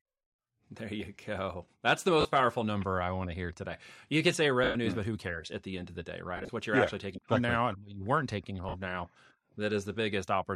There you go. That's the most powerful number I want to hear today. You could say revenues, mm. but who cares at the end of the day, right? It's what you're yeah, actually taking home now and we weren't taking home now. That is the biggest